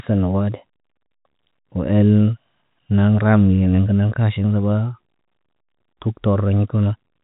osen nə waadi. Wo el, naŋg ram ni nen kə aʃin nabaa. Tuk taroɲa kana,